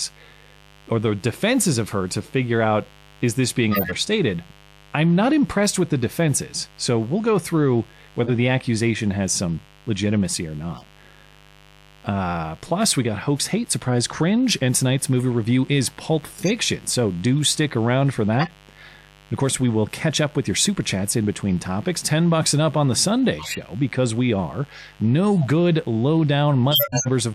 or the defenses of her to figure out is this being overstated. I'm not impressed with the defenses. So we'll go through whether the accusation has some legitimacy or not. Uh, plus, we got hoax, hate, surprise, cringe, and tonight's movie review is Pulp Fiction. So do stick around for that of course, we will catch up with your super chats in between topics. 10 bucks and up on the Sunday show because we are no good low down money grabbers. Of